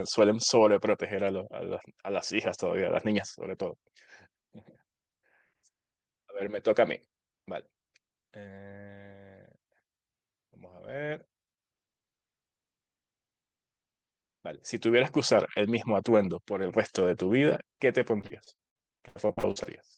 suelen sobreproteger a, los- a, las- a las hijas todavía, a las niñas sobre todo. A ver, me toca a mí. Vale. Eh, vamos a ver. Vale. Si tuvieras que usar el mismo atuendo por el resto de tu vida, ¿qué te pondrías? ¿Qué ropa usarías?